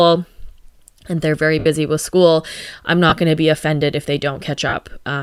and they're very busy with school, I'm not going to be offended if they don't catch up